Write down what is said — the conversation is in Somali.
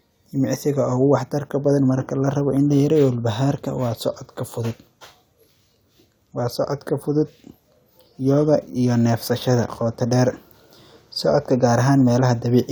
Jimicsiga uga waxtarka badan marka larabo in layareeyo walbahaarka waa socodka fudud. Waa socodka fudud yoga iyo neefsashada qota dheer socodka gaar ahan meelaha dabiiciga